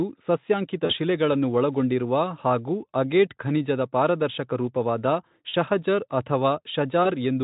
ಸಸ್ಯಾಂಕಿತ ಶಿಲೆಗಳನ್ನು ಒಳಗೊಂಡಿರುವ ಹಾಗೂ ಅಗೇಟ್ ಖನಿಜದ ಪಾರದರ್ಶಕ ರೂಪವಾದ ಶಹಜರ್ ಅಥವಾ ಷಜಾರ್ ಎಂದು